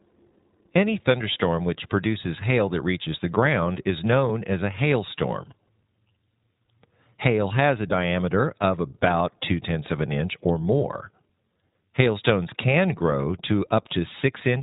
Any thunderstorm which produces hail that reaches the ground is known as a hailstorm. Hail has a diameter of about two tenths of an inch or more. Hailstones can grow to up to six